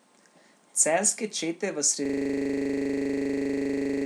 Celjske čete v